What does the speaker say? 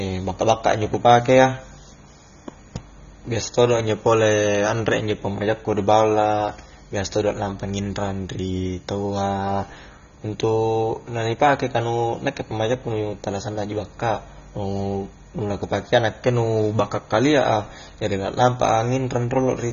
bakk-bakka injo ku pake a biasa todo injo pole anre injo pammaja ku ri balla biasa todo lampa nginrang ri taua untuk na ni pake ka nu nakke pammaja ku nu tala sanna ji bakka nu laku pakea nakke nu bakka kalia a, jari na lampa a nginrang rolo